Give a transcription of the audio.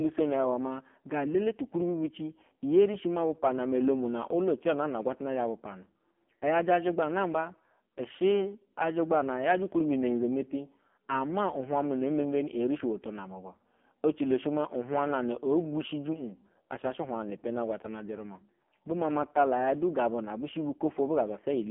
mbisono ya iwe maa gana elele tu ukwuri bu ci, ureshi ma bu pana ame olom na wulwa ci, anaa na agwatana xhe bu pana o, iyaje a zhegba namba i shɛ a zhegba na yajɛ ukwuribi na unyizo mepi ama nhwa mu na ee mengeni eeti shi woto na mu ba o. Ecilo she maa uhwagno ee gwushiji uj, asho she uhwajna na peni agwatana teruma o. Bu mama tala ya du gabu na be shɛ bukwofwo bu ga zasa iyi